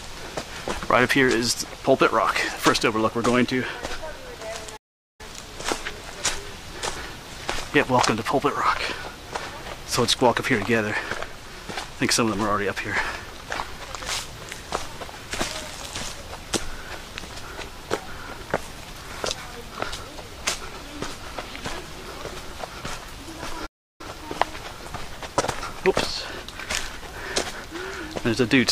Right up here is Pulpit Rock, first overlook we're going to. Yep, welcome to Pulpit Rock. So let's walk up here together. I think some of them are already up here. Oops there's a dude